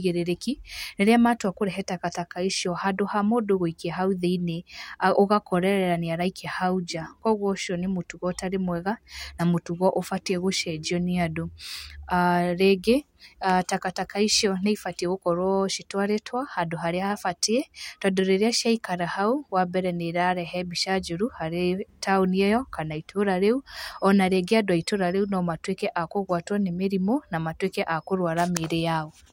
wĩigĩrĩrĩki rĩrĩa matua kũrehe takataka icio, handũ ha mũndũ gũikia hau thĩinĩ ũgakorerera araikia hau nja. Kũguo ũcio nĩ mũtugo ũtarĩ mwega na mũtugo ũbatiĩ gũcenjio nĩ andũ. aah Rĩngĩ, ah takataka icio nĩibatiĩ gũkorwo citwarĩtwo handũ harĩa habatiĩ, tondũ rĩrĩa ciakara hau, wambere nĩĩrarehe mbica njũru harĩ taũni ĩyo kana itũũra rĩu, ona rĩngĩ andũ a itũũra rĩu nomatuĩke a kũgwatwo nĩ mĩrimũ na matuĩke a kũrwara mĩĩrĩ yao.